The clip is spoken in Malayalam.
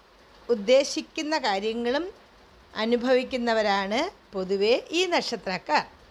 ഉദ്ദേശിക്കുന്ന കാര്യങ്ങളും അനുഭവിക്കുന്നവരാണ് പൊതുവെ ഈ നക്ഷത്രക്കാർ